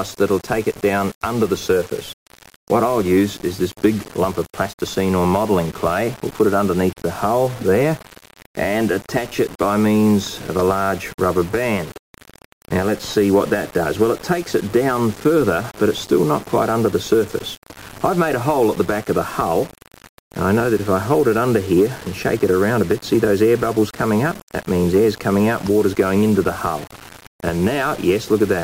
that'll take it down under the surface. What I'll use is this big lump of plasticine or modelling clay. We'll put it underneath the hull there and attach it by means of a large rubber band. Now let's see what that does. Well, it takes it down further, but it's still not quite under the surface. I've made a hole at the back of the hull, and I know that if I hold it under here and shake it around a bit, see those air bubbles coming up? That means air's coming out, water's going into the hull. And now, yes, look at